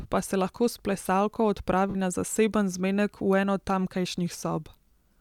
pa se lahko s plesalko odpravi na zaseben zmenek v eno tamkajšnjih sob.